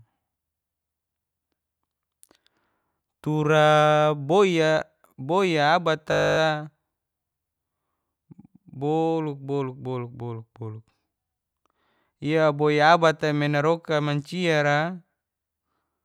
tura boya boya bata boluk buluk boluk iaboy abata me naroka manciara